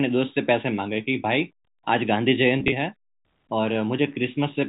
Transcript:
दोस्त से पैसे मांगे कि भाई आज गांधी जयंती है और मुझे क्रिसमस से